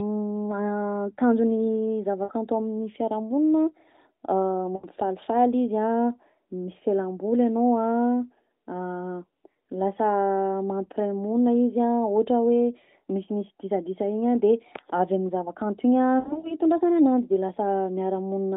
Ny tanjon'ny zavakanto amin'ny fiarahamonina, mampifalifaly izy a, misy fialamboly anao a, lasa mampiray monina izy a, ohatra hoe misimisy disadisa igny a, de avy amin'ny zavakanto igny no hitondrasana ananjy de lasa miaramonina,